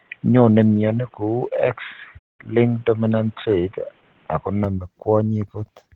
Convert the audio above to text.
Nyone mioni kou X linked dominant trait, akoname kwonyik kot.